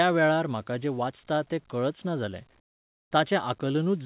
त्या वेळार म्हाका जें वाचता तें कळच ना जालें. ताचें आकलनूच